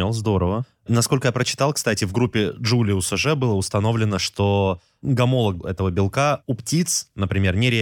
здорово. Насколько я прочитал, кстати, в группе Джулиуса же было установлено, что гомолог этого белка у птиц, например, не